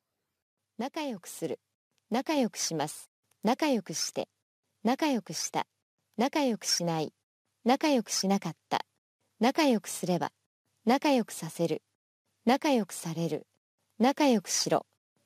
仲良くする、仲良くします、仲良くして、仲良くした、仲良くしない、仲良くしなかった、仲良くすれば、仲良くさせる、仲良くされる、仲良くしろ、